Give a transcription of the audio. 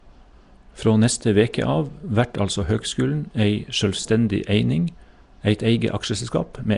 Frå neste veke av vert altså høgskulen ei sjølvstendig eining, eit eige aksjeselskap med